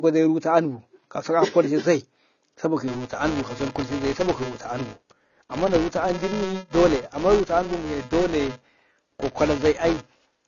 ruta andi bu to ngo a kolshek zoi sabo ruta andi dole amman ruta andi bu ki kola zoi ai